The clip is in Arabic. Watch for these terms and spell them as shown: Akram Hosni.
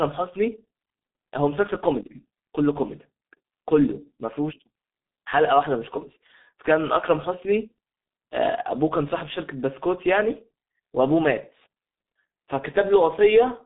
حسني هو مسلسل كوميدي كله كوميدي كله ما فيهوش حلقة واحدة مش كوميدي كان أكرم حسني آه، أبوه كان صاحب شركة بسكوت يعني وأبوه مات فكتب له وصية